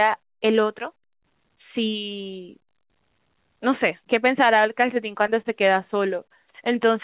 el otro si, no sé, qué pensará el calcetín cuando se queda solo. Entonces,